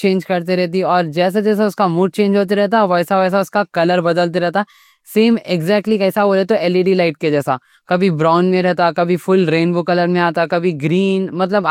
چینج کرتے رہتی، اور جیسے جیسا اس کا موڈ چینج ہوتے رہتا ویسا ویسا اس کا کلر بدلتے رہتا۔ سیم ایکزیکٹلی کیسا بولے تو ایل ای ڈی لائٹ کے جیسا، کبھی براؤن میں رہتا، کبھی فل رینبو کلر میں آتا، کبھی گرین۔ مطلب